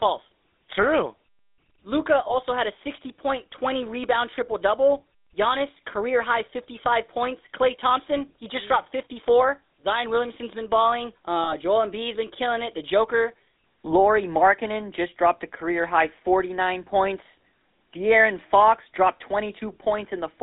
false? True. Luka also had a 60 point, 20 rebound triple double Giannis, career high 55 points. Klay Thompson, he just mm. dropped 54. Zion Williamson's been balling. Uh, Joel Embiid's been killing it. The Joker. Lauri Markkanen just dropped a career high 49 points. De'Aaron Fox dropped 22 points in the